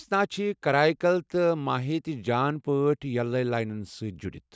اثنا چھِ کرائی کل تہٕ ماہے تہِ جان پٲٹھۍ یلوے لائنن سٕتۍ جُڑِتھ ۔